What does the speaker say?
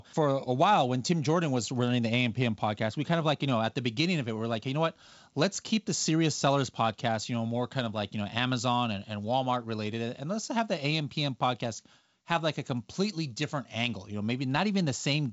for a while, when Tim Jordan was running the AMPM podcast, we kind of like, you know, at the beginning of it, we are like, hey, you know what? Let's keep the Serious Sellers podcast, you know, more kind of like, you know, Amazon and, and Walmart related. And let's have the AMPM podcast have like a completely different angle, you know, maybe not even the same